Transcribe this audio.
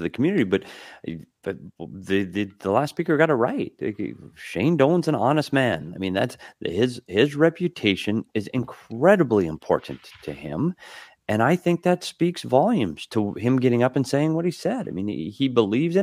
the community, but eh, but the the, the last speaker got it right. Eh, Shane Doan's an honest man. I mean, that's his his reputation is incredibly important to him, and I think that speaks volumes to him getting up and saying what he said. I mean, he, he believes in